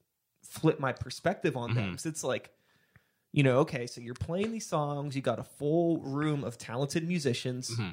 flipped my perspective on mm-hmm. them. So it's like, you know, okay, so you're playing these songs, you got a full room of talented musicians, mm-hmm.